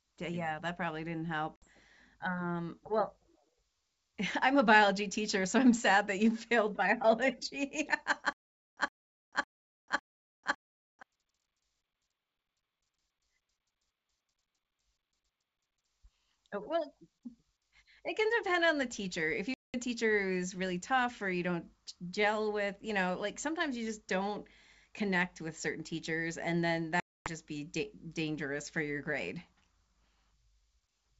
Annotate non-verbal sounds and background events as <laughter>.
d- yeah, that probably didn't help. Um, well, <laughs> I'm a biology teacher, so I'm sad that you failed biology. <laughs> Well, it can depend on the teacher. If you teacher who's really tough or you don't gel with, you know, like sometimes you just don't connect with certain teachers, and then that just be da dangerous for your grade.